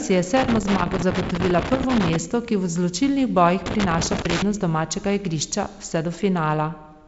si je s sedmo zmago zagotovila prvo mesto, ki v izločilnih bojih prinaša prednost domačega igrišča vse do finala.